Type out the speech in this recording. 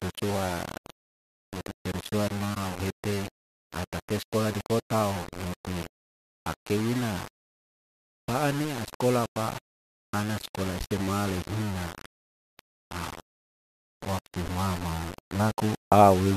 kerusuhan jadi kerusuhan ma au hete atakes skola di kotao mete akeu ena paa nea skola pa ana skola sma leihina haa waktu imama laku au